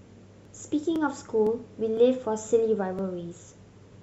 speaking of school we live for silly rivalries